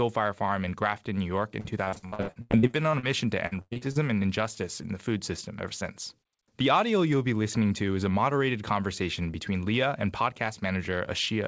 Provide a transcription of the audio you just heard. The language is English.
Soul Fire Farm in Grafton, New York in 2011, and they've been on a mission to end racism and injustice in the food system ever since. The audio you'll be listening to is a moderated conversation between Leah and podcast manager Ashia